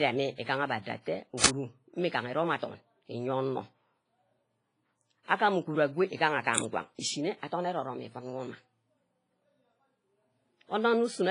reme igaha abbeh atteh uguru mmigaha erome adorn iyeah onor. Agam uguru agwe onor agam ngwang ishineh adorn erorome iuun wuma, onor-nor usuneh